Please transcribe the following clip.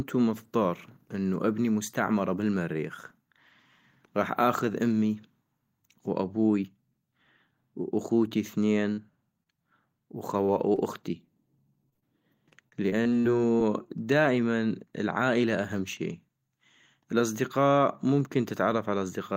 مضطر انو ابني مستعمرة بالمريخ ،غاح اخذ امي وابوي واخوتي ثنين وخوا-واختي ، لانو دائما العائلة اهم شي، الاصدقاء ممكن تتعرف على أصدقاء